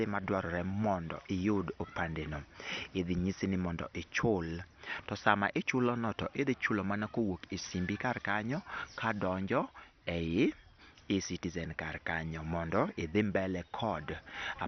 madwarore mondo iyud opande no. Idhi nyisi ni mondo ichul, to sama ichulono to idhi chulo mana kowuok e simbi karkanyo kadonjo e i eCitizen karkanyo mondo idhi mbele kod